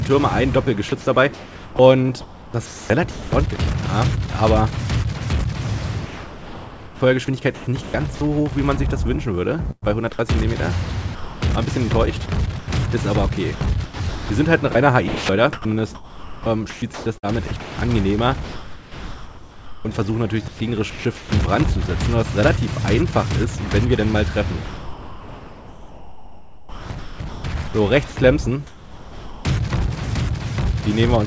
Türme, ein Doppelgeschütz dabei. Und das ist relativ ordentlich. Ja, aber die Feuergeschwindigkeit ist nicht ganz so hoch, wie man sich das wünschen würde. Bei 130 mm. War Ein bisschen enttäuscht. Ist aber okay. Wir sind halt ein reiner HE-Schleuder. Zumindest ähm, spielt sich das damit echt angenehmer. Und versuchen natürlich das gegnerische Schiff in Brand zu setzen, was relativ einfach ist, wenn wir denn mal treffen. So, rechts Clemson. Die nehmen wir uns